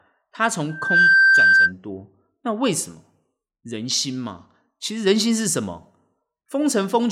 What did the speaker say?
它从空转成多。那为什么人心嘛？其实人心是什么？封城封